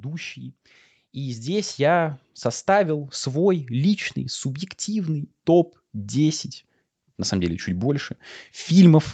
ведущий. И здесь я составил свой личный, субъективный топ-10, на самом деле чуть больше, фильмов